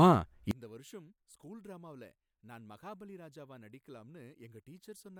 இந்த வருஷம் ஸ்கூல் டிராமாவில நான் மகாபலி ராஜாவா நடிக்கலாம்னு எங்க டீச்சர்